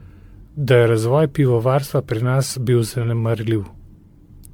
Da je razvoj pivovarstva pri nas bil zanemarljiv.